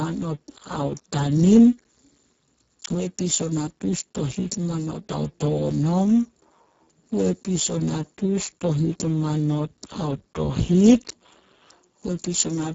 manot ao tanim, huepis o natus tohit manot ao tonom, huepis o natus tohit o manot ao tohit, huepis o